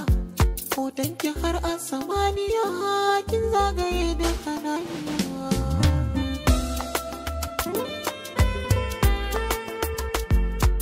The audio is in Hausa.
danki har a samaniya kin zagaye da kananiya